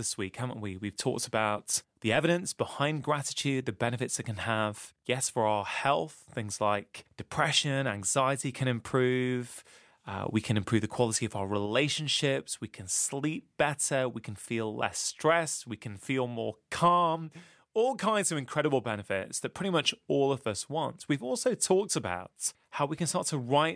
this week, haven't we? We've talked about the evidence behind gratitude, the benefits it can have. Yes, for our health, things like depression, anxiety can improve. Uh, we can improve the quality of our relationships. We can sleep better. We can feel less stressed. We can feel more calm. All kinds of incredible benefits that pretty much all of us want. We've also talked about how we can start to write